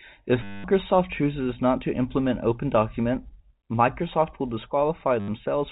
If Microsoft chooses not to implement OpenDocument, Microsoft will disqualify themselves